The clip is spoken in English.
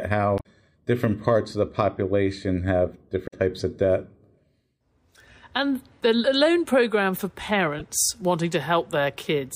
how different parts of the population have different types of debt. And the loan program for parents wanting to help their kids